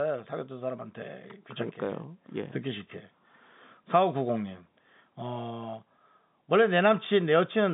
사귀었던 사람한테 귀찮게 그 예. 듣기 싫게. 4590님, 어 원래 내 남친, 내 여친은